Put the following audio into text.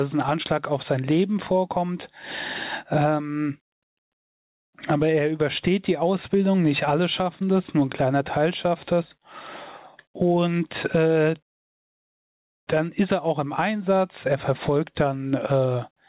ein Anschlag auf sein Leben vorkommt. Ähm, aber er übersteht die Ausbildung. Nicht alle schaffen das, nur ein kleiner Teil schafft das. Und äh, dann ist er auch im Einsatz. Er verfolgt dann äh,